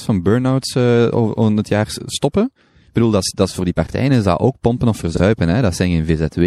van burn-outs uh, het jaar stoppen? Ik bedoel, dat is, dat is voor die partijen is dat ook pompen of verzuipen. Hè? Dat zijn geen VZW's.